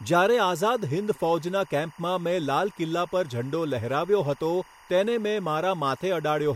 જ્યારે આઝાદ હિંદ ફૌજના કેમ્પમાં મેં લાલ કિલ્લા પર ઝંડો લહેરાવ્યો હતો, તેને મેં મારા માથે અડાડ્યો